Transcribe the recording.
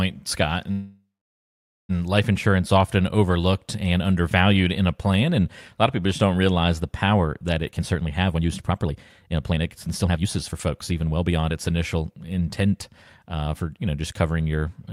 point, Scott. And life insurance often overlooked and undervalued in a plan, and a lot of people just don't realize the power that it can certainly have when used properly in a plan. It can still have uses for folks, even well beyond its initial intent uh, for you know just covering your